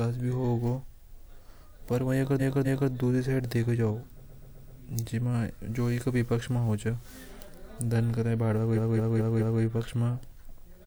होवे गो पर अगर दूसरी साइट दिखाया जावे तो